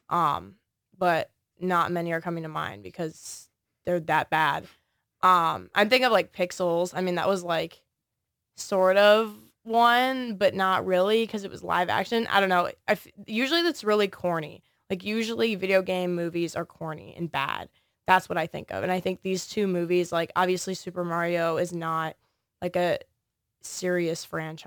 Um, but not many are coming to mind because they're that bad. Um, I'm thinking of like Pixels. I mean, that was like sort of one, but not really because it was live action. I don't know. I f- usually that's really corny. Like usually video game movies are corny and bad. That's what I think of. And I think these two movies, like obviously Super Mario is not like a serious